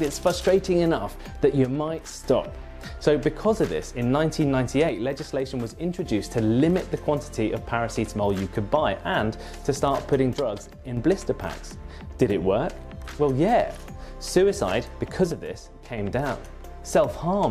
it's frustrating enough that you might stop. So because of this, in 1998, legislation was introduced to limit the quantity of paracetamol you could buy and to start putting drugs in blister packs. Did it work? Well, yeah. Suicide, because of this, came down. Self harm